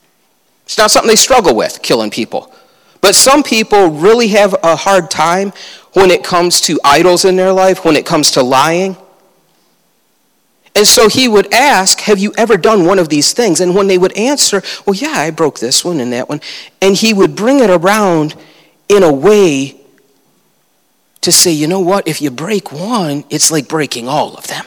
It's not something they struggle with, killing people. But some people really have a hard time when it comes to idols in their life, when it comes to lying. And so he would ask, Have you ever done one of these things? And when they would answer, Well, yeah, I broke this one and that one. And he would bring it around in a way to say, You know what? If you break one, it's like breaking all of them.